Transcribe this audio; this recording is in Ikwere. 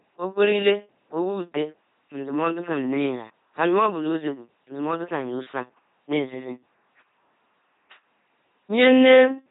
okwerine owa- wuteh nu ndumuodu kam nne nyereah, ha nu ho bula ojegwu ndumuodu kam zo soah ne zeze. Nye nne